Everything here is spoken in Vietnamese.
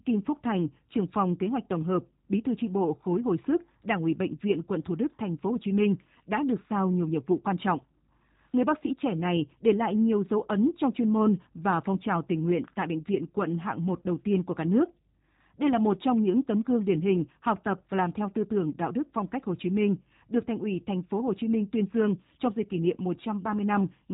Kim Phúc Thành, trưởng phòng kế hoạch tổng hợp, Bí thư tri bộ khối hồi sức, Đảng ủy bệnh viện quận Thủ Đức, thành phố Hồ Chí Minh đã được giao nhiều nhiệm vụ quan trọng. Người bác sĩ trẻ này để lại nhiều dấu ấn trong chuyên môn và phong trào tình nguyện tại bệnh viện quận hạng 1 đầu tiên của cả nước. Đây là một trong những tấm gương điển hình học tập và làm theo tư tưởng đạo đức phong cách Hồ Chí Minh, được Thành ủy Thành phố Hồ Chí Minh tuyên dương trong dịp kỷ niệm 130 năm